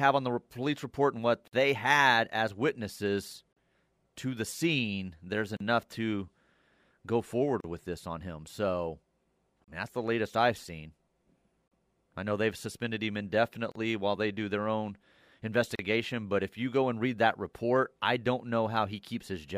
have on the police report and what they had as witnesses to the scene, there's enough to go forward with this on him. So I mean, that's the latest I've seen. I know they've suspended him indefinitely while they do their own investigation, but if you go and read that report, I don't know how he keeps his